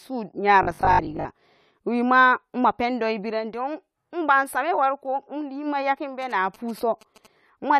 su yara sa'a riga wima mapendon ibran don inbasam eh warko inlimayakin ena puso